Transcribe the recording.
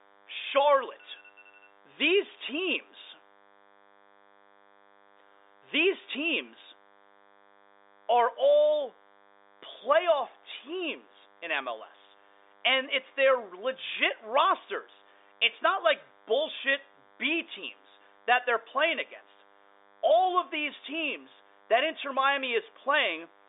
Charlotte. These teams, these teams are all playoff teams in MLS. And it's their legit rosters. It's not like bullshit B teams that they're playing against. All of these teams that Inter Miami is playing